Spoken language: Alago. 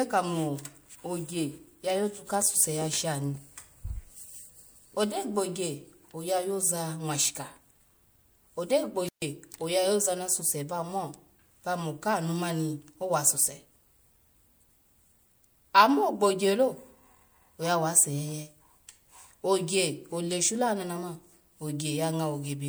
ka mo ogya ya yotu kasuse ya shani ogyo gbogba oya yo za nwashika, ogyo gbogya oya yoza nasuse bamo bamo kai anu ma owa suse, amo gbogyalo oya wase yeye ogya ole shu lo ana nama ogya ya ngwo gebe